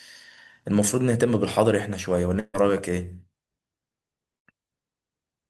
نهتم بالحاضر احنا شوية ولا انت رايك ايه